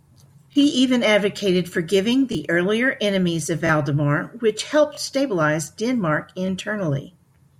He even advocated forgiving the earlier enemies of Valdemar, which helped stabilize Denmark internally.